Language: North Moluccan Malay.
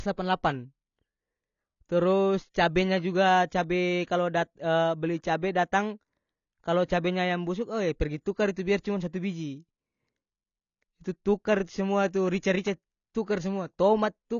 lapan-lapan tursu cabenya juga cabe kalo dat beli cabe datang kalo cabenya yang busuk oe pergi tukar itu biar cuma satu biji itu tukar itu semua tu rica-rica tukar semua tomat